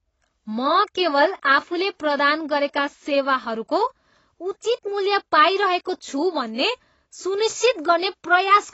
म केवल आफूले प्रदान गरेका सेवाहरूको उचित मूल्य पाइरहेको छु भन्ने सुनिश्चित गर्ने प्रयास